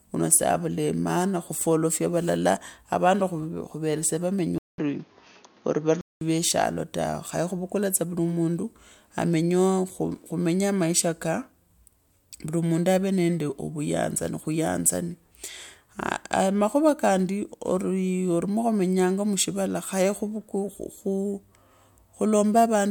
uno sa vula maana, khufalofya valala awandi, kuveresya vamenya ori, avaruchi ve shailo tawe, khaye tsa khwaukule vuli mundu amenye, khumenye maisha ka, vuli mundu ave nonde oviyama na khuyanzane aah amakhuva kandi, ori ori mwa khumenyanga mushivala khaye khu khulombe vandu